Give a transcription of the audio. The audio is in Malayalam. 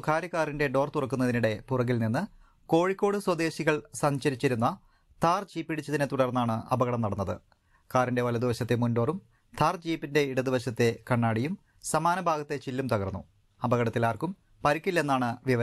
സ്വകാര്യ കാറിന്റെ ഡോർ തുറക്കുന്നതിനിടെ പുറകിൽ നിന്ന് കോഴിക്കോട് സ്വദേശികൾ സഞ്ചരിച്ചിരുന്ന താർ ജീപ്പ് പിടിച്ചതിനെ തുടർന്നാണ് അപകടം നടന്നത് കാറിന്റെ വലതുവശത്തെ മുൻഡോറും താർ ജീപ്പിന്റെ ഇടതുവശത്തെ കണ്ണാടിയും സമാന ഭാഗത്തെ ചില്ലും തകർന്നു അപകടത്തിൽ ആർക്കും പരിക്കില്ലെന്നാണ്